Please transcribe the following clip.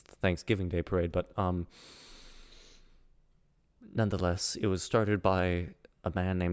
the Thanksgiving Day Parade. But um, nonetheless, it was started by a man named